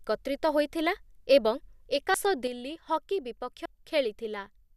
ଏକତ୍ରିତ ହୋଇଥିଲା ଏବଂ ଏକାଦଶ ଦିଲ୍ଲୀ ହକି ବିପକ୍ଷରେ ଖେଳିଥିଲା ।